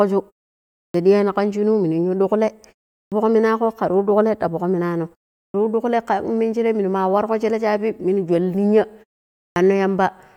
fukshu munda ɗiani kan shunu muni yu ɗuƙule fuk mina go ka yu ɗuƙule ka fuk mina no yu ɗuƙle ka immingire munma wargo shelle shabi munu shall ninya yuwan ni yamba